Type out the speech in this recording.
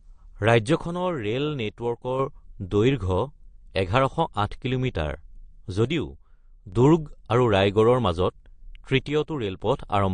ৰাজ্যখনৰ ৰে’ল নেটৱৰ্কৰ দৈৰ্ঘ্য ১১০৮ কিলোমিটাৰ, যদিও দুৰ্গ আৰু ৰায়গড়ৰ মাজত তৃতীয়টো ৰে'লপথ